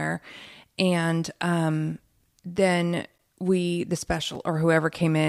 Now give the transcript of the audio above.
and um, then we the special or whoever came